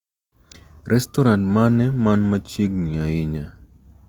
Restoran mane man machiegni ahinya